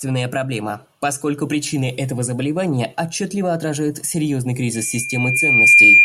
проблема, поскольку причины этого заболевания отчетливо отражают серьезный кризис системы ценностей.